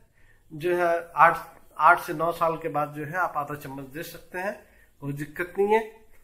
जो है आठ आठ से नौ साल के बाद जो है आप आधा चम्मच दे सकते हैं कोई दिक्कत नहीं है